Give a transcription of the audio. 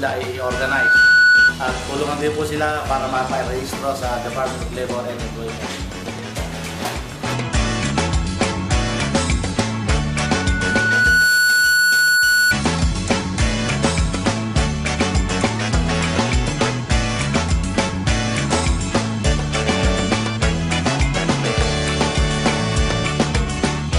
sila i-organize. At tulungan din po sila para mapairehistro sa Department of Labor and Employment.